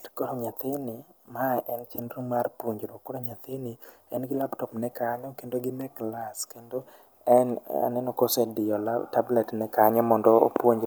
kae nyathini mae en chenro mar puonjruok koro en gi laptop ne kanyo kendo gin e class aneno kosediyo laptop ne kanyo mondo opuonjre